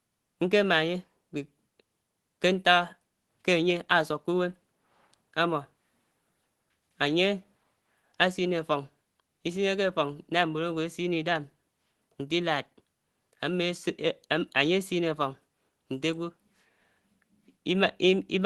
nkémá ányè kè nták ányè ásukó uwèm àmmò, ànyè ásínè áffòng, isiñeké áffòng nà mmòn